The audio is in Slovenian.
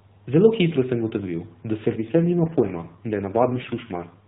Zelo hitro sem ugotovil, da serviser nima pojma in da je navaden šušmar.